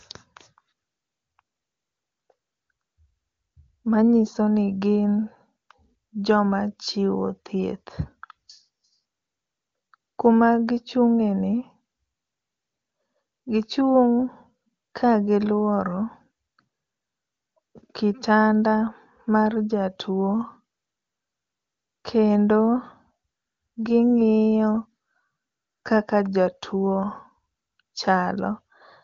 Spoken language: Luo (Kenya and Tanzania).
manyiso ni gin joma chiwo thieth. Kuma gichung'e ni gichung' ka giluoro kitanda mar jatuo kendo ging'iyo kaka jatuo chalo.